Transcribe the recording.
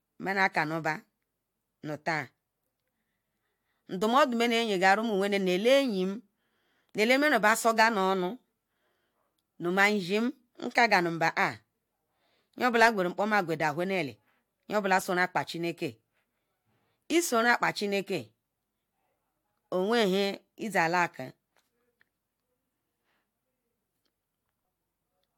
ndomodo mini yin ga maela yim ma ela manuba soganu onu ma ishim nka ganu ba an yonbola guru mkpo ma gudo hole nu eli yo bola sorunu akpan chi neke isoruekpan chine ke ozi nhan iya lazkil